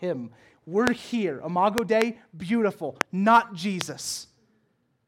him. We're here. Imago Dei, beautiful, not Jesus.